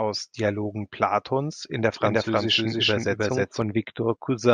aus Dialogen Platons in der französischen Übersetzung von Victor Cousin.